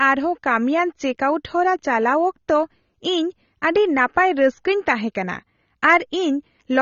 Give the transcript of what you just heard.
ᱟᱨᱦᱚᱸ ᱠᱟᱹᱢᱤᱣᱟᱱ ᱪᱮᱠᱼᱟᱣᱩᱴ ᱦᱚᱨᱟ ᱪᱟᱞᱟᱣ ᱚᱠᱛᱚ ᱤᱧ ᱟᱹᱰᱤ ᱱᱟᱯᱟᱭ ᱨᱟᱹᱥᱠᱟᱹᱧ ᱛᱟᱦᱮᱸ ᱠᱟᱱᱟ , ᱟᱨ ᱤᱧ